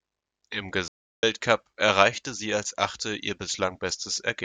Im Gesamtweltcup erreichte sie als Achte ihr bislang bestes